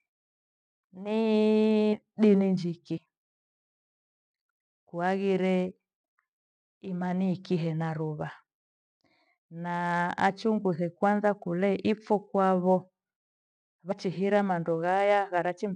dini njiki, wagire imani iki henaruva na achughuze kwanza kule ipho kwavo wachihira mandoghaya varachimpendesa